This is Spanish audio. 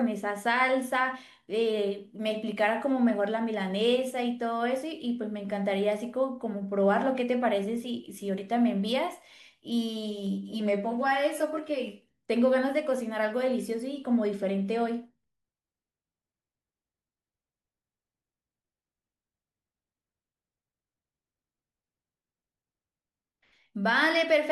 esa salsa, eh, me explicara como mejor la milanesa y todo eso y, y, pues me encantaría así co- como, probarlo. ¿Qué te parece si, si ahorita me envías y, y me pongo a eso porque... Tengo ganas de cocinar algo delicioso y como diferente hoy. Vale, perfecto,